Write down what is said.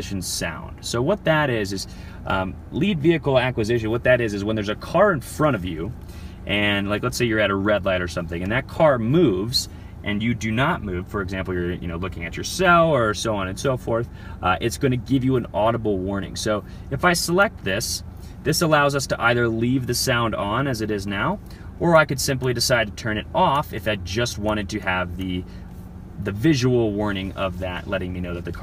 sound. So what that is, is um, lead vehicle acquisition, what that is, is when there's a car in front of you, and like let's say you're at a red light or something, and that car moves, and you do not move, for example, you're you know looking at your cell or so on and so forth, uh, it's going to give you an audible warning. So if I select this, this allows us to either leave the sound on as it is now, or I could simply decide to turn it off if I just wanted to have the the visual warning of that letting me know that the